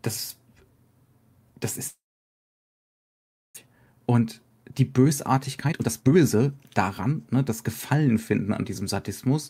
das, das ist Und die Bösartigkeit und das Böse daran, ne, das Gefallen finden an diesem Sadismus,